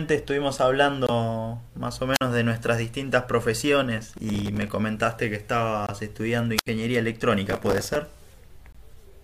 estuvimos hablando más o menos de nuestras distintas profesiones y me comentaste que estabas estudiando ingeniería electrónica, ¿puede ser?